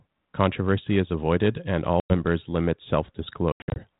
controversy is avoided and all members limit self-disclosure.